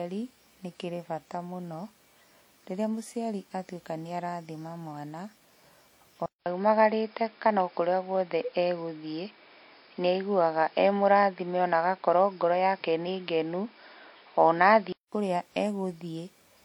nĩkĩrĩ bata mũno. Rĩrĩa mũciari atuĩka nĩarathaima mwana, ona aumagarĩte kana okũrĩa guothe egũthiĩ, nĩaiguaga emũrathime ona agakorwo ngoro yake nĩ ngenu, ona athiĩ kũrĩa egũthiĩ